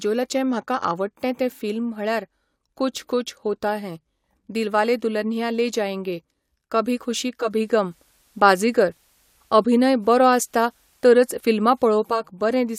काजोलाचे म्हाका आवडटे तें फिल्म म्हळ्यार कुछ कुछ होता हैं, दिलवाले दुल्हनिया ले जायेंगे, कभी खुशी कभी गम, बाजीगर. अभिनय बरो आसता तरच फिल्मां पळोवपाक बरें